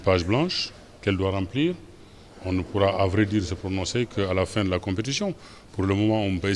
page blanche qu'elle doit remplir on ne pourra à vrai dire se prononcer qu'à la fin de la compétition. Pour le moment, on peut